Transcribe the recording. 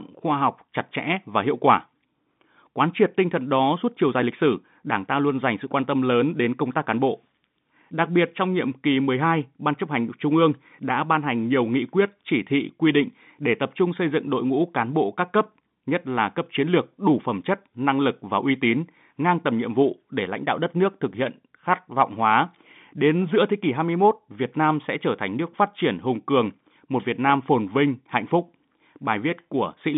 khoa học, chặt chẽ và hiệu quả. Quán triệt tinh thần đó suốt chiều dài lịch sử, Đảng ta luôn dành sự quan tâm lớn đến công tác cán bộ. Đặc biệt trong nhiệm kỳ 12, Ban chấp hành Trung ương đã ban hành nhiều nghị quyết, chỉ thị, quy định để tập trung xây dựng đội ngũ cán bộ các cấp, nhất là cấp chiến lược đủ phẩm chất, năng lực và uy tín, ngang tầm nhiệm vụ để lãnh đạo đất nước thực hiện khát vọng hóa. Đến giữa thế kỷ 21, Việt Nam sẽ trở thành nước phát triển hùng cường, một Việt Nam phồn vinh, hạnh phúc. Bài viết của sĩ